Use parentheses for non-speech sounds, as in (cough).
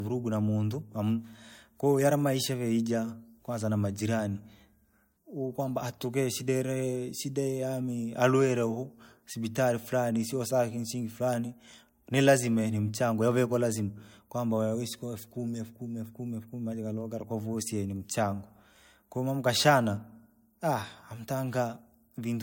vurugu na muntu hamuna, kwahiyo yare maisha vireyajua, kwanza na majarini, uo kwamba itokee shida yere shida yani alurwilwau, sipitari fulani siwasaka ishilingi flani. Ni laizma ili mchangaoo yavikwa lazima, kwamba yasiku elfu kumi elfu kumi elfu kumi elfu kumi maajitatokaa kwa vasie ni mchango. kono maamtashana, (hesitation) amtangaa, vintu